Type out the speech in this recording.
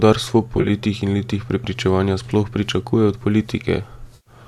gospodarstvo po letih in letih prepričevanja sploh pričakuje od politike?